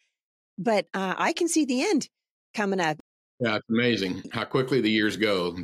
But uh, I can see the end coming up. Yeah, it's amazing how quickly the years go. The